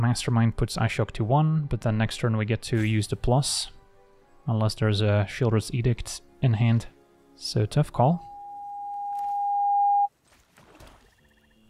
Mastermind puts Ashiok to 1, but then next turn we get to use the plus. Unless there's a Sheoldred's Edict in hand. So tough call.